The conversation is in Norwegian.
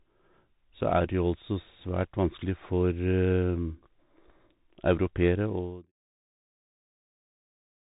så er det jo altså svært vanskelig for europeere og de nordiske å forandre